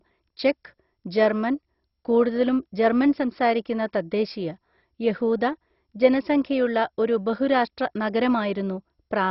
Check, German, (കൂടുതലും German സംസാരിക്കുന്ന തദ്ദേശീയ) യഹൂദ ജനസംഖ്യയുള്ള ഒരു ബഹുരാഷ്ട്ര നഗരമായിരുന്നു പ്രാഗ്.